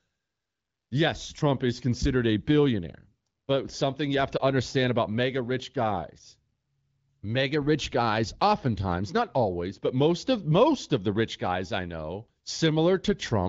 Yes, Trump is considered a billionaire, but something you have to understand about mega rich guys. Mega rich guys oftentimes, not always, but most of most of the rich guys I know, similar to Trump,